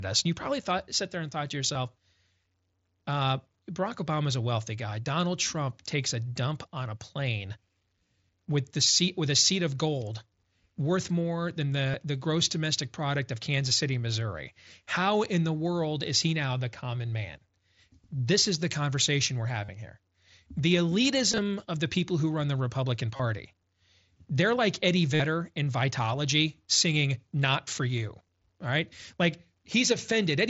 us. And you probably thought, sat there and thought to yourself, uh, Barack Obama's a wealthy guy. Donald Trump takes a dump on a plane with the seat with a seat of gold worth more than the, the gross domestic product of Kansas City, Missouri. How in the world is he now the common man? This is the conversation we're having here. The elitism of the people who run the Republican Party they're like Eddie Vedder in Vitology singing Not For You. All right. Like he's offended. Eddie